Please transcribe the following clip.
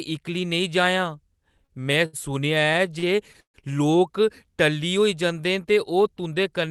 इक्कली नेईं जाएआं। में सुनेआ ऐ जे लोक टल्ली होई जंदे न ते ओह् तुंʼदे